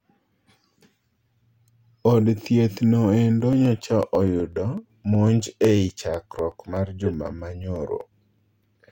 Od thieth no endo nyocha oyudo monj ei chakruok mar juma manyoro.